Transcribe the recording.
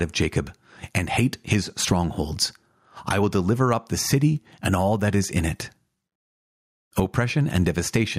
of Jacob, and hate his strongholds. I will deliver up the city and all that is in it oppression and devastation